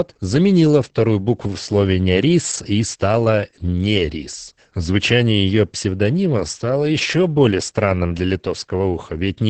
заменила вторую букву в слове «нерис» и стала «нерис». Звучание ее псевдонима стало еще более странным для литовского уха, ведь